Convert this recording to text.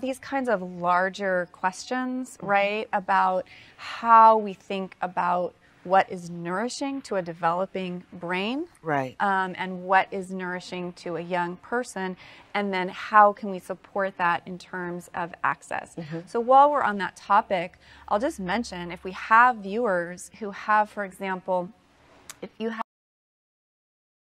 these kinds of larger questions, mm -hmm. right, about how we think about what is nourishing to a developing brain right um, and what is nourishing to a young person and then how can we support that in terms of access mm -hmm. so while we're on that topic i'll just mention if we have viewers who have for example if you have